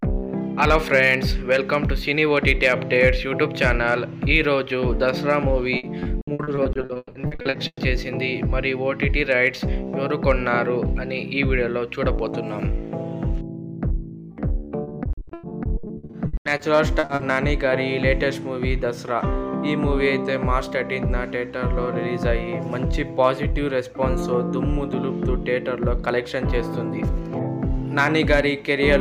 hello friends welcome to cine OTT updates YouTube channel ఈరోజు Dasara movie మూడు రోజుల్లో ఎంత కలెక్షన్ చేసింది మరి ఓటీటీ రైట్స్ ఎవరు కొన్నారు అని ఈ వీడియోలో చూడబోతున్నాం న్యాచురల్ స్టార్ నాని గారి లేటెస్ట్ మూవీ దసరా ఈ మూవీ అయితే మార్చ్ థర్టీన్త్న థియేటర్లో రిలీజ్ అయ్యి మంచి పాజిటివ్ రెస్పాన్స్ దుమ్ము దులుపుతూ థియేటర్లో కలెక్షన్ చేస్తుంది నాని గారి కెరియర్లో